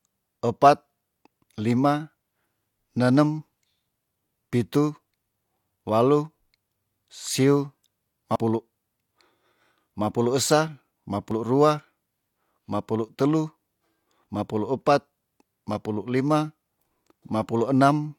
epat, lima, nenem, pitu, walu, siu, mapulu, mapulu esa, mapulu rua, mapulu telu, mapulu epat, mapulu lima, mapulu enam,